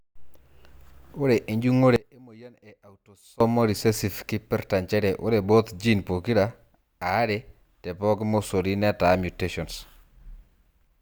Ore enjungoto Autosomal recessive keipirta njere ore both gene pokira aree tepoki mosori netaa mutations.